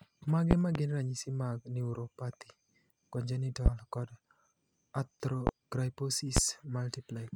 Mage magin ranyisi mag Neuropathy, congenital, kod arthrogryposis multiplex?